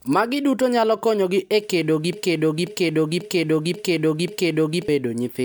Magi duto nyalo konyogi e kedo gi bedo nyithindo.